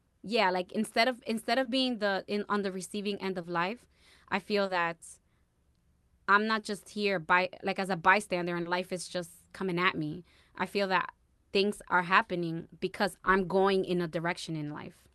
Yeah, like instead of instead of being the in on the receiving end of life, I feel that I'm not just here by like as a bystander and life is just coming at me. I feel that things are happening because I'm going in a direction in life.